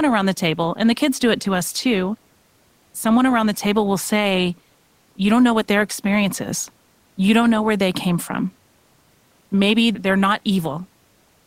around the table, and the kids do it to us too, someone around the table will say, You don't know what their experience is. You don't know where they came from. Maybe they're not evil